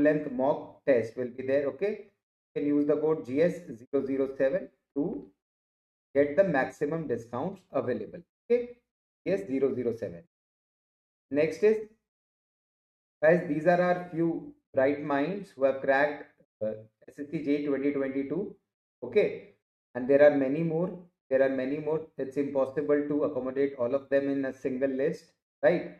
length mock test will be there. Okay. You can use the code GS007 to get the maximum discounts available. Okay. GS007. Next is, guys, these are our few bright minds who have cracked uh, 2022. Okay and there are many more there are many more it's impossible to accommodate all of them in a single list right